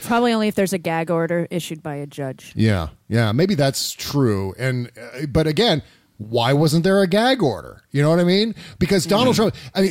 Probably only if there's a gag order issued by a judge. Yeah, yeah, maybe that's true. And uh, but again, why wasn't there a gag order? You know what I mean? Because Donald mm-hmm. Trump. I mean,